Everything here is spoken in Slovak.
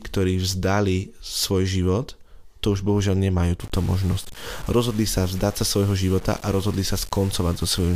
ktorí vzdali svoj život, to už bohužiaľ nemajú túto možnosť. Rozhodli sa vzdať sa svojho života a rozhodli sa skoncovať so svojím